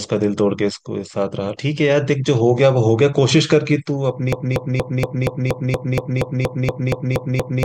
उसका दिल तोड़ के इसको इस साथ रहा ठीक है यार देख जो हो गया वो हो गया कोशिश कर कि तू अपनी